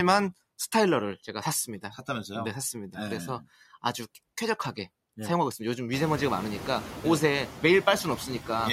하지만 스타일러를 제가 샀습니다. 샀다면서요? 네, 샀습니다. 네. 그래서 아주 쾌적하게 예. 사용하고 있습니다. 요즘 미세먼지가 많으니까 예. 옷에 매일 빨 수는 없으니까